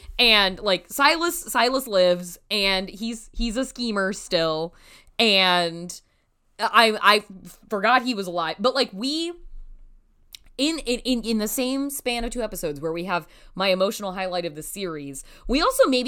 and like silas silas lives and he's he's a schemer still and i i forgot he was alive but like we in, in in the same span of two episodes where we have my emotional highlight of the series we also maybe